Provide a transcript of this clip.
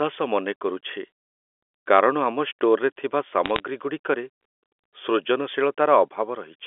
ହତାଶ ମନେକରୁଛି, କାରଣ ଆମ ଷ୍ଟୋରରେ ଥିବା ସାମଗ୍ରୀଗୁଡ଼ିକରେ ସୃଜନଶୀଳତାର ଅଭାବ ରହିଛି।